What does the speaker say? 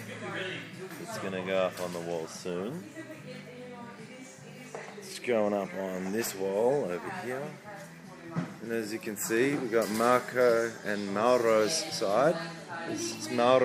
It's gonna go up on the wall soon. It's going up on this wall over here. And as you can see, we've got Marco and Mauro's side. It's Mauro's